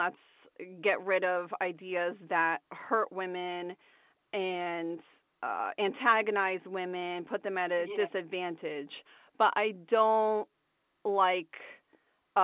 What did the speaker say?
let's get rid of ideas that hurt women and uh, antagonize women, put them at a yeah. disadvantage. But I don't like